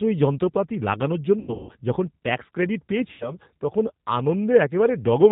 যন্ত্রপাতি লাগানোর জন্য যখন ট্যাক্স ক্রেডিট পেয়েছিলাম তখন আনন্দে একেবারে ডগমগ